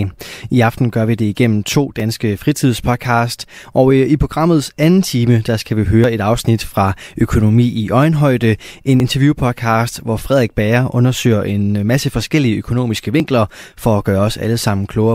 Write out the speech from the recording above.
I aften gør vi det igennem to danske fritidspodcast, og øh, i programmets anden time, der skal vi høre et afsnit fra Økonomi i øjenhøjde, en interviewpodcast, hvor Frederik Bager undersøger en masse forskellige økonomiske vinkler for at gøre os alle sammen klogere